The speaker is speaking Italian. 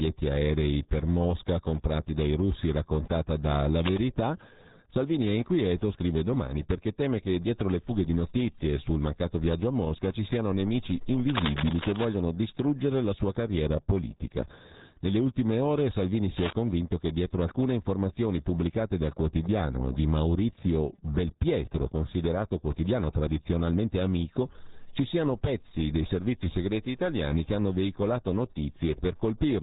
biglietti aerei per Mosca comprati dai russi raccontata da La Verità, Salvini è inquieto, scrive domani, perché teme che dietro le fughe di notizie sul mancato viaggio a Mosca ci siano nemici invisibili che vogliono distruggere la sua carriera politica. Nelle ultime ore Salvini si è convinto che dietro alcune informazioni pubblicate dal quotidiano di Maurizio Belpietro, considerato quotidiano tradizionalmente amico, ci siano pezzi dei servizi segreti italiani che hanno veicolato notizie per colpirlo,